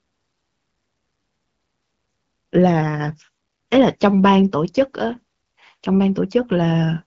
là ấy là trong ban tổ chức á trong ban tổ chức là